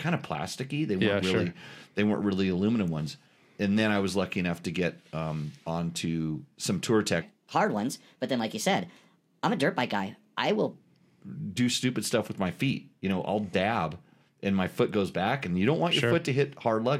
kind of plasticky. They weren't yeah, really sure. they weren't really aluminum ones. And then I was lucky enough to get um, onto some Touratech hard ones. But then, like you said, I'm a dirt bike guy. I will do stupid stuff with my feet. You know, I'll dab and my foot goes back, and you don't want your sure. foot to hit hard